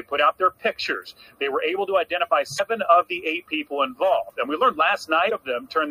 put out their pictures. They were able to identify seven of the eight people involved. And we learned last night of them turned